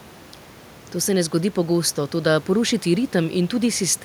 To se ne zgodi pogosto, toda poruši ti ritem in tudi sistem.